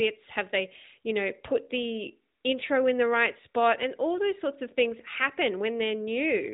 bits? Have they, you know, put the intro in the right spot, and all those sorts of things happen when they're new.